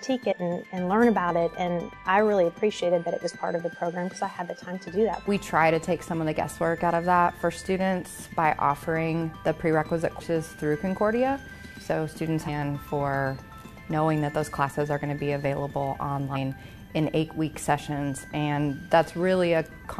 critique it and, and learn about it. And I really appreciated that it was part of the program because I had the time to do that We try to take some of the guesswork out of that for students by offering the prerequisite courses through Concordia. So students plan for knowing that those classes are going to be available online in eight-week sessions, and that's really a